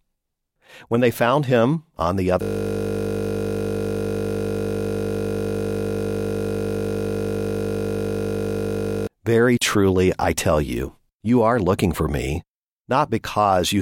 When they found him on the other "Very truly I tell you, you are looking for me, not because you